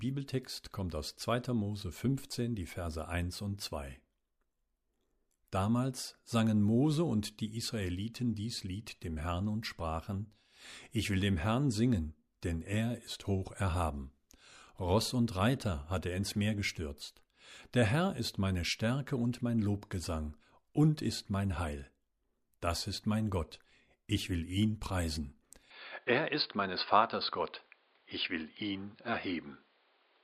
Bibeltext kommt aus 2. Mose 15, die Verse 1 und 2. Damals sangen Mose und die Israeliten dies Lied dem Herrn und sprachen, Ich will dem Herrn singen, denn er ist hoch erhaben. Ross und Reiter hat er ins Meer gestürzt. Der Herr ist meine Stärke und mein Lobgesang und ist mein Heil. Das ist mein Gott, ich will ihn preisen. Er ist meines Vaters Gott, ich will ihn erheben.